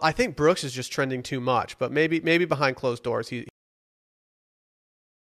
I think Brooks is just trending too much. But maybe maybe behind closed doors, he